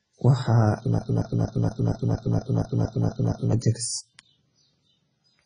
Waxaa Ajax.